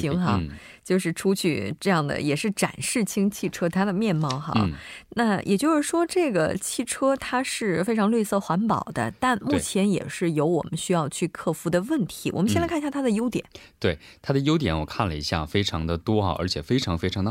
行哈，就是出去这样的，也是展示氢汽车它的面貌哈。那也就是说，这个汽车它是非常绿色环保的，但目前也是有我们需要去克服的问题。我们先来看一下它的优点。对它的优点，我看了一下，非常的多啊，而且非常非常的